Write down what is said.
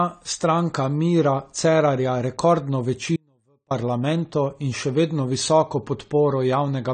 Stranka Mira Cerarja rekordno večino parlamentu in še vedno visoko podporo javnega